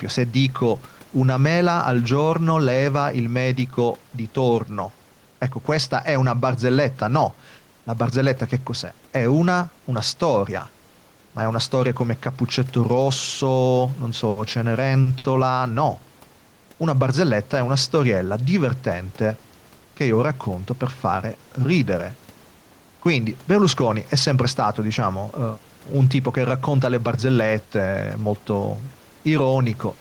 Se dico una mela al giorno leva il medico di torno. Ecco, questa è una barzelletta. No, la barzelletta che cos'è? È una, una storia. Ma è una storia come Cappuccetto Rosso, non so, Cenerentola? No. Una barzelletta è una storiella divertente che io racconto per fare ridere. Quindi Berlusconi è sempre stato, diciamo, eh, un tipo che racconta le barzellette, molto ironico.